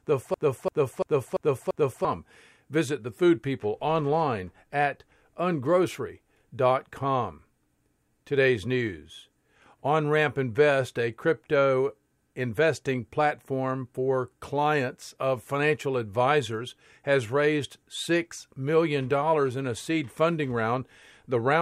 the folks Visit the food people online at ungrocery.com. Today's news OnRamp Invest, a crypto investing platform for clients of financial advisors, has raised $6 million in a seed funding round. The round